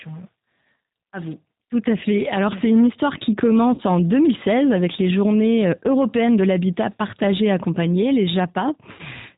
À vous. Tout à fait. Alors c'est une histoire qui commence en 2016 avec les journées euh, européennes de l'habitat partagé accompagné, les JAPA